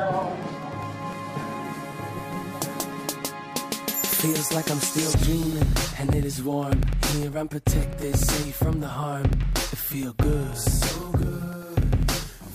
Feels like I'm still dreaming, and it is warm. Here I'm protected, safe from the harm. It feel good, so good.